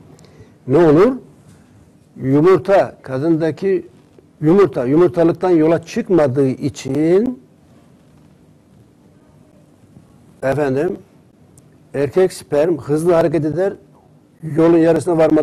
ne olur? Yumurta, kadındaki yumurta, yumurtalıktan yola çıkmadığı için efendim Erkek sperm hızlı hareket eder, yolun yarısına varmadan